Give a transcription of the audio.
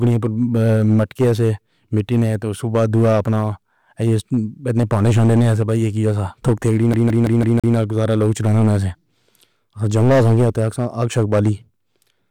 لُگڑیوں پر مٹکے سے مٹی نہیں تو اُس کے بعد دُعا اپنا ایسے نہیں پانی چھانے سے بھئی کہ ایسا تھوڑی دیر نہ گُزارا۔ لوگ چرنوں سے جنگل۔ آسمان کے تھت ایک اکشر بالی۔